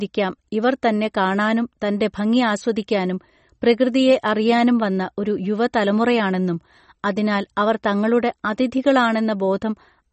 ഇവർ തന്നെ കാണാനും തന്റെ ഭംഗി ആസ്വദിക്കാനും പ്രകൃതിയെ അറിയാനും വന്ന ഒരു യുവതലമുറയാണെന്നും അതിനാൽ അവർ തങ്ങളുടെ അതിഥികളാണെന്ന ബോധം